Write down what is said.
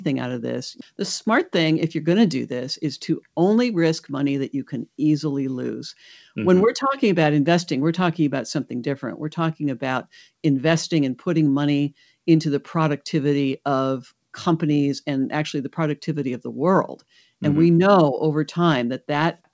out of this. The smart thing, if you're going to do this, is to only risk money that you can easily lose. Mm-hmm. When we're talking about investing, we're talking about something different. We're talking about investing and putting money into the productivity of companies and actually the productivity of the world. And mm-hmm. we know over time that that